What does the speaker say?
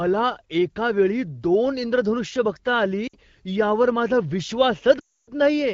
मला एका वेळी दोन इंद्रधनुष्य बघता आली यावर माझा विश्वासच नाहीये!